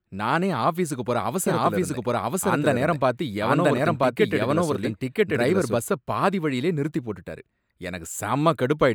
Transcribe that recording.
நானே ஆஃபீஸுக்கு போற அவசரத்துல இருந்தேன், அந்த நேரம் பார்த்து எவனோ ஒருத்தன் டிக்கெட் எடுக்கல சொல்லி டிரைவர் பஸ்ஸ பாதி வழிலயே நிறுத்தி போட்டுட்டாரு, எனக்கு செம்ம கடுப்பாய்டுச்சு.